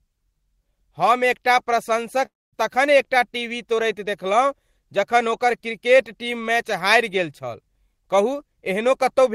हम एकटा प्रशंसककेँ तखन एकटा टीवी तोड़ैत देखलहुँ जखन ओकर क्रिकेट टीम मैच हारि गेल छल। कहू एहनो कतौ